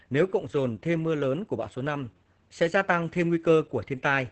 nếu cộng dồn thêm mưa lớn của bão số 5 sẽ gia tăng thêm nguy cơ của thiên tai